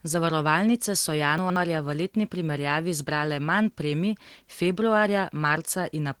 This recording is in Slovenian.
Zavarovalnice so januarja v letni primerjavi zbrale manj premij, februarja, marca in